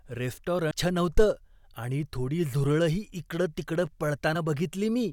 Restaurant स्वच्छ नव्हतं आणि थोडी झुरळंही इकडंतिकडं पळताना बघितली मी.